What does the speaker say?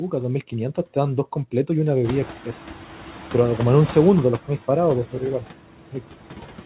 lucas, 2.500 te dan dos completos y una bebida expresas. Pero como en un segundo te los comís parados, pues, pero igual, rico.